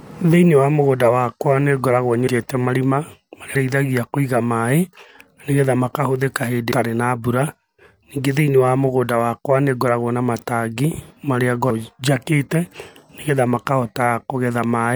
Thĩiniĩ wa mũgũnda wakwa nĩ ngoragwo nyenjeta marima marĩa mandeithagia Kũiga maaĩ, nĩgetha makahũthĩka hindĩ gũtarĩ na mbura. Ningĩ thĩiniĩ wa mũgũnda wakwa nĩĩ ngoragwo na matangi marĩa njakĩte nĩgetha makahota kũgetha maaĩ